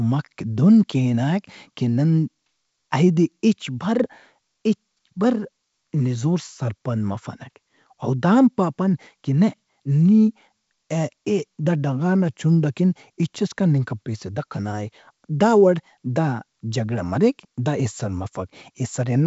کمک دہن کینہ کہ نن ایدے ہچ برہِچ برنزور سرپند مفنک او داہم پاپن کہ نہ نی ا- ئے- دا ڈغار نا چُھنڈ ئکن ہچس کننگ کپیسہ دا کنا اے۔ داوڑ داجھگڑہ مریک دا ایسر مفک۔ ایسری ہنّا